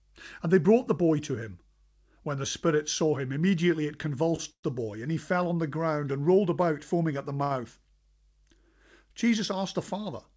And they brought the boy to him. When the spirit saw him, immediately it convulsed the boy, and he fell on the ground and rolled about, foaming at the mouth. Jesus asked the father,